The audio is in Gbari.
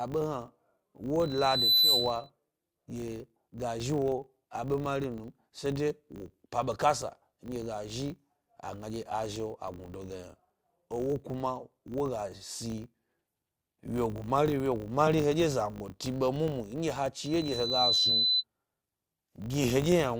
aɓe hna wo la da cewa ɗye ga zhi wo aɓe mari num, se de wo pa ɓe kasa nɗye ga zhi a gna ɗye a zhi’o a gnnudo ge yna. Ewo kuma wa ga si wyegu mari m, wyegu mari hedye he ga snu gi he